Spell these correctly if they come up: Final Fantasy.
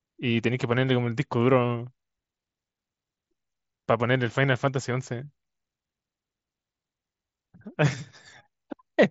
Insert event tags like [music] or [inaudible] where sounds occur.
y tenéis que ponerle como el disco duro para poner el Final Fantasy once [laughs] en